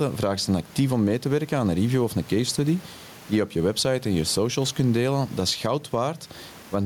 Vraag ze actief om mee te werken aan een review of een case study die je op je website en je socials kunt delen. Dat is goud waard, want